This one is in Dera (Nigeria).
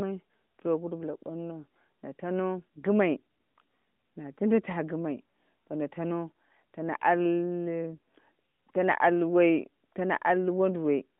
puroguru bila ɓonno na tano gɨmai, na jindata gɨmai. Bono tano tano al woi tano al wonduwo